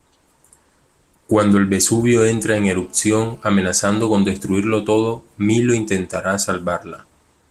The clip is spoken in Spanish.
Cuando el Vesubio entra en erupción amenazando con destruirlo todo, Milo intentará salvarla...